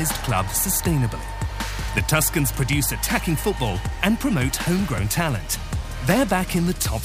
club sustainably. The Tuscans produce attacking football and promote homegrown talent. They're back in the top